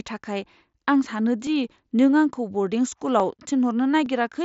थाखाय, आं सानो दि नों आंखौ ब'र्डिं स्कुलाव थिनहरनो नायगिराखै?